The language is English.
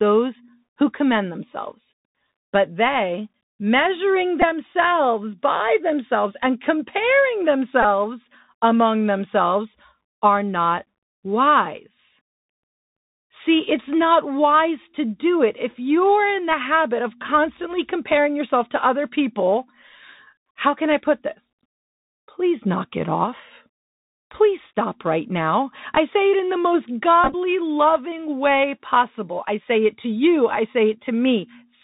those who commend themselves, but they measuring themselves by themselves and comparing themselves among themselves are not wise. See, it's not wise to do it. If you're in the habit of constantly comparing yourself to other people, how can I put this? Please knock it off. Please stop right now. I say it in the most godly, loving way possible. I say it to you. I say it to me.